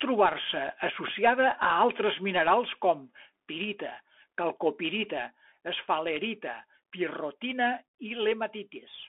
trobar-se associada a altres minerals com: pirita, calcopirita, esfalerita, pirrotina i hematites.